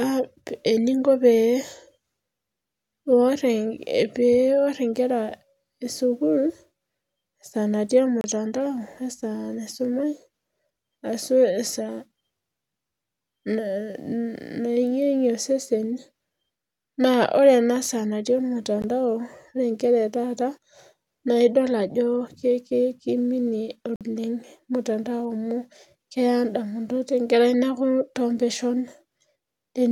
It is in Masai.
eninko pee iwor inkera esukul esaa natii olmutandao wesaa naisumai ashu esaa nayenguyengue osesen naa ore ena saa natii oltmutandao naa nkera etaata naa idol ajo kiminie oleng mutandao amu keya indamunot enkerai niaku torpeshon